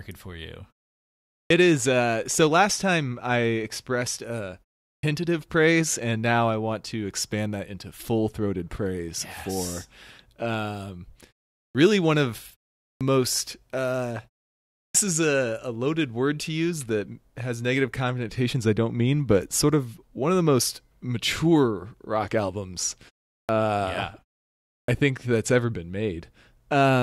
working for you? It is. Uh, so last time I expressed tentative praise, and now I want to expand that into full throated praise yes. for um, really one of the most. Uh, this is a, a loaded word to use that has negative connotations I don't mean, but sort of one of the most mature rock albums. Uh, yeah. I think that's ever been made. Um,